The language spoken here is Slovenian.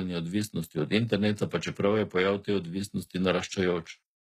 odvisnosti od interneta, pa čeprav je pojav te odvisnosti naraščajoč.